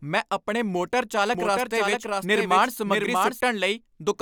ਮੈਂ ਆਪਣੇ ਮੋਟਰ ਚਾਲਕ ਰਾਸਤੇ ਵਿੱਚ ਨਿਰਮਾਣ ਸਮੱਗਰੀ ਸੁੱਟਣ ਲਈ